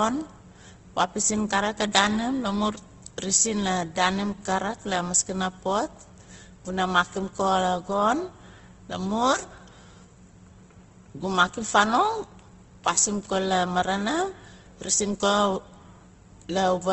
wahpizin karik lamaskana pot guna makim a- axon lamun gu makim fanong gu pasim kol amarana resin ko la auvara